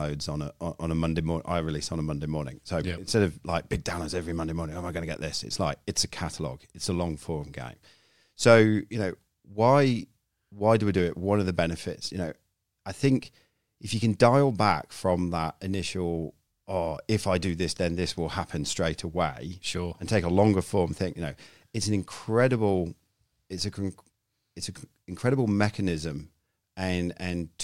on a on a Monday morning. I release on a Monday morning, so yep. instead of like big downloads every Monday morning, oh, am I going to get this? It's like it's a catalog. It's a long form game. So you know why why do we do it? What are the benefits? You know, I think if you can dial back from that initial. Oh, if I do this, then this will happen straight away. Sure, and take a longer form thing. You know, it's an incredible, it's a, it's an incredible mechanism and and